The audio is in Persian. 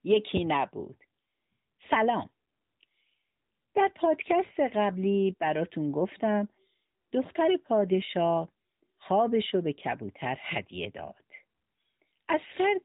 یکی نبود سلام در پادکست قبلی براتون گفتم دختر پادشاه خوابش رو به کبوتر هدیه داد از فرد